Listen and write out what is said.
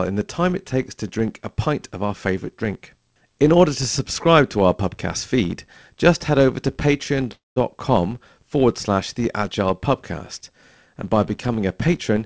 in the time it takes to drink a pint of our favourite drink. In order to subscribe to our podcast feed, just head over to patreon.com forward slash the Agile Pubcast. And by becoming a patron,